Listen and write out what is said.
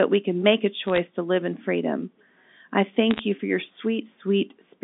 that we can make a choice to live in freedom. I thank you for your sweet, sweet spirit